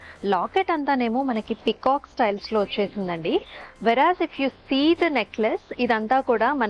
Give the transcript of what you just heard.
locket అంతానేమో మనకి peacock స్టైల్స్లో వచ్చేసిందండి whereas if you see the necklace ఇదంతా కూడా